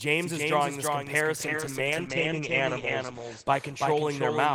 See, James is drawing this comparison to man taming animals by controlling their mouth,